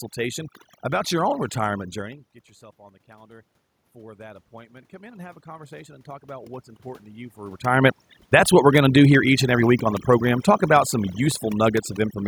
consultation about your own retirement journey. Get yourself on the calendar for that appointment. Come in and have a conversation and talk about what's important to you for retirement. That's what we're going to do here each and every week on the program. Talk about some useful nuggets of